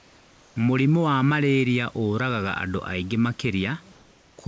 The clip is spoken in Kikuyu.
Mũrimũ wa malaria ũũragaga andũ aingĩ makĩria